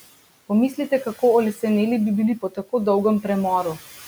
Pomislite, kako oleseneli bi bili po tako dolgem premoru!